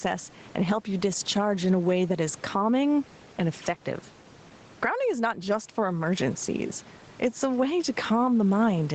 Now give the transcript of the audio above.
excess and help you discharge in a way that is calming and effective. Grounding is not just for emergencies, it's a way to calm the mind